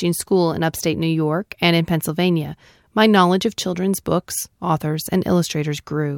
school in upstate New York and in Pennsylvania, my knowledge of children's books, authors, and illustrators grew.